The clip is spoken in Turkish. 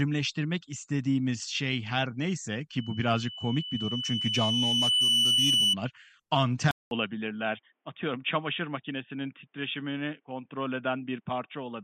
evrimleştirmek istediğimiz şey her neyse ki bu birazcık komik bir durum çünkü canlı olmak zorunda değil bunlar. Anten olabilirler. Atıyorum çamaşır makinesinin titreşimini kontrol eden bir parça olabilir